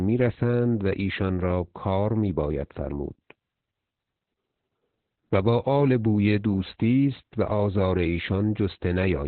میرسند و ایشان را کار می فرمود و با آل بویه دوستی است و آزار ایشان جسته نیاید